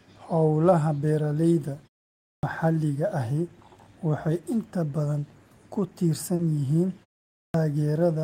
Hawlaha beeralayda maxalliga ahi waxay inta badan ku tiirsan yihiin taageerada